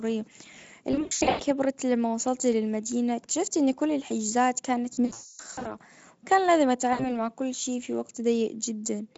المشكلة كبرت لما وصلت للمدينة اكتشفت ان كل الحجازات كانت متأخرة. وكان لازم اتعامل مع كل شيء في وقت ضيق جدا.